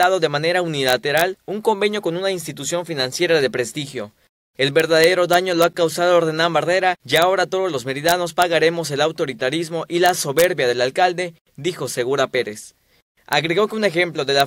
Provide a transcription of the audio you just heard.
de manera unilateral un convenio con una institución financiera de prestigio. El verdadero daño lo ha causado Ordenán Barrera y ahora todos los meridanos pagaremos el autoritarismo y la soberbia del alcalde, dijo Segura Pérez. Agregó que un ejemplo de la